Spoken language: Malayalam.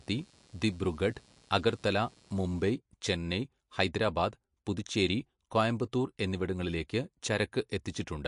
ദിബ്രുഗഡ്, അഗർത്തല, മുംബൈ, ചെന്നൈ, ഹൈദരാബാദ്, പുതുച്ചേരി, കോയമ്പത്തൂർ എന്നിവിടങ്ങളിലേക്ക് ചരക്ക് എത്തിച്ചിട്ടുണ്ട്.